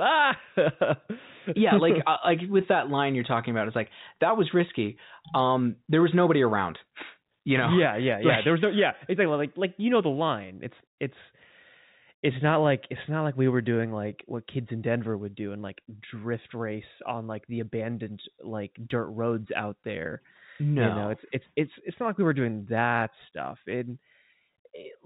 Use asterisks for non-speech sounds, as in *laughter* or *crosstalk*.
ah. *laughs* yeah, like uh, like with that line you're talking about, it's like that was risky. Um, there was nobody around. *laughs* You know. Yeah, yeah, yeah. there was no. Yeah, exactly. Like like you know the line. It's it's it's not like it's not like we were doing like what kids in Denver would do and like drift race on like the abandoned like dirt roads out there. No, you know, it's it's it's it's not like we were doing that stuff. And eh,